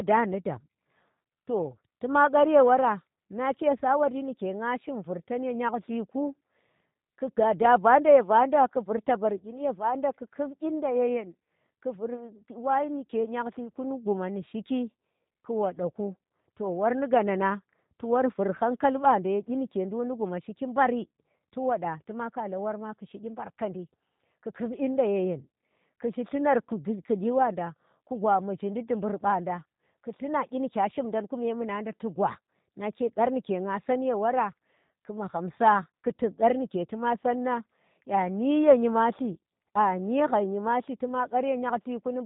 da ndi dam to tuma ghar ye wora, nake sawari ndike nga shim vurtan ye nkyahlirku, ku gada vanda ye vanda ku vur tabar kyin ye vanda ku ku vur taban kyin ye vanda ku kus kyinda yeyn ku vur wa nike nyhallirnu ghna shikli ku wada ku, warni gana nang tu war vur hankal banda ye duk nike shiki mbari tu wada tuma kala worma ku shi kyi barkadi ku kus kyinda ye yen ku shi kyi barkadi ku kus kyinda yeye ku shi llunar du bur kur kukyui wada, ku gwa mughidi dubur ɓada ku tlun kyi ni laya shim dan ku memunan da tu gwa nna kye kar ndike nga san ye wora ku magham ku sa ku tuk qar ndike tuma san nang. Anyi ye nyimalti, anyi hai nyimalti tuma qar ye nyhallir ki ni